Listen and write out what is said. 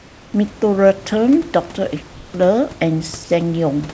Mentholatum Doctor Oetker and Ssangyong